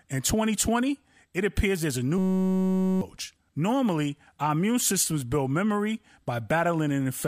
in 2020, it appears there's a new approach. Normally, our immune systems build memory by battling an